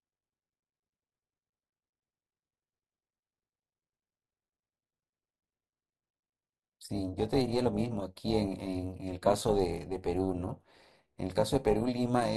Sí, yo te diría lo mismo aquí en, en, en el caso de, de Perú, ¿no? En el caso de Perú, Lima